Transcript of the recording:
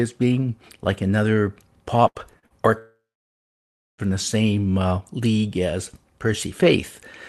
as being like another pop orchestra in the same uh, league as Percy Faith.